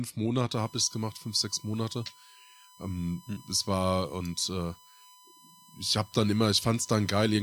Monate habe ich es gemacht, fünf, sechs Monate. Ähm, hm. Es war und äh, ich habe dann immer, ich fand's dann geil